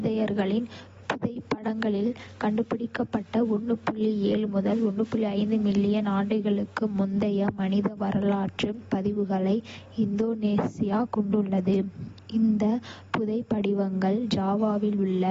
மூதாதையர்களின் புதைபடிவங்கள் கண்டுபிடிக்கப்பட்ட. மில்லியன் ஆண்டுகளுக்கு முந்தைய மனித வரலாற்று பதிவுகளை இந்தோனேசியா கொண்டுள்ளது. இந்த புதைபடிவங்கள் ஜாவாவில் உள்ள